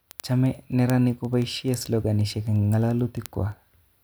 Chame meranik kopoisye sloganisyek eng' ng'alalutik kwak.